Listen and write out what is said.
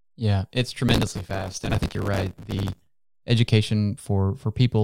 Yeah, it's tremendously fast. And I think you're right. The education for for people